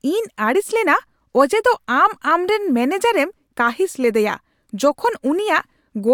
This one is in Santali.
ᱤᱧ ᱟᱹᱲᱤᱥ ᱞᱮᱱᱟ ᱚᱡᱮᱫᱚ ᱟᱢ ᱟᱢᱨᱮᱱ ᱢᱮᱱᱮᱡᱟᱨ ᱮᱢ ᱠᱟᱺᱦᱤᱥ ᱞᱮᱫᱮᱭᱟ ᱡᱚᱠᱷᱚᱱ ᱩᱱᱤᱭᱟᱜ